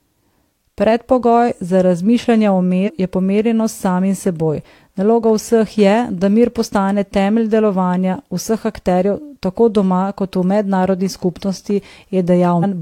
Predpogoj za razmišljanja o miru je pomirjenost s samim seboj, naloga vseh je, da mir postane temelj delovanja vseh akterjev tako doma kot v mednarodni skupnosti, je dejal Milan